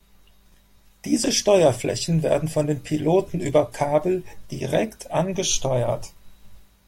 Diese Steuerflächen werden von den Piloten über Kabel direkt angesteuert.